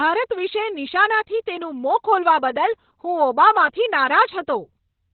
ભારત વિશે નિશાનાથી તેનું મોં ખોલવા બદલ હું ઓબામાથી નારાજ હતો.